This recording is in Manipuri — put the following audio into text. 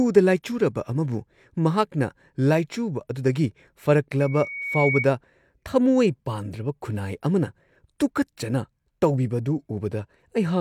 ꯌꯨꯗ ꯂꯥꯢꯆꯨꯔꯕ ꯑꯃꯕꯨ ꯃꯍꯥꯛꯅ ꯂꯥꯢꯆꯨꯕ ꯑꯗꯨꯗꯒꯤ ꯐꯔꯛꯂꯕ ꯐꯥꯎꯕꯗ ꯊꯃꯣꯢ ꯄꯥꯟꯗ꯭ꯔꯕ ꯈꯨꯟꯅꯥꯢ ꯑꯃꯅ ꯇꯨꯀꯠꯆꯅ ꯇꯧꯕꯤꯕꯗꯨ ꯎꯕꯗ ꯑꯩꯍꯥꯛ